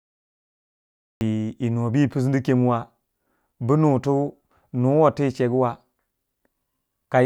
yi numa bu yi pusini kemwa bu nu tu yi cheguwa